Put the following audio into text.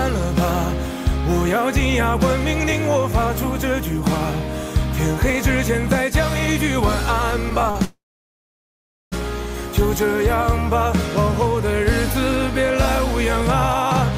了吧，我咬紧牙关命令我发出这句话，天黑之前再讲一句晚安吧，就这样吧，往后。